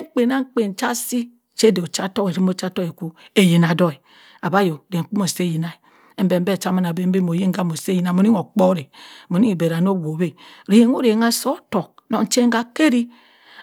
kpenang kpen sah si che ochahtohk ozimoh chatohk okwo eyina doh abah yoh bong kuh moh say ayina embembe samanbi moh yinga moh seh ayina moh nioh kporeh mohni ibeh danny owoweh roghe rongha soh otohk onong chein ha kehri